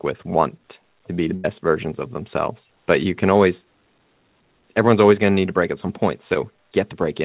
with want to be the best versions of themselves. But you can always, everyone's always going to need to break at some point. So get the break